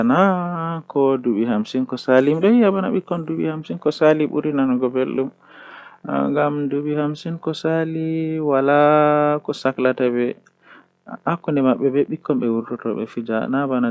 midon yaaba